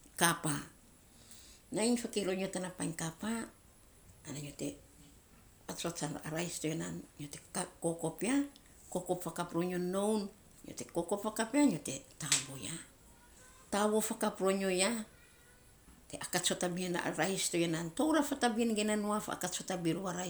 kapa, nainy fakei ronyo tana painy kapa, ana nyo te vatsvats a rais to ya nan, nyo te kokop ya, kokop fakap ronyo noun, nyo te kokep fakap ya nyo te tavo ya. Tavo fakap ro nyo ya, nyo te akats fatabin a rais to ya nan, touraf vafabin ge na nuaf akats fatabin rou a rais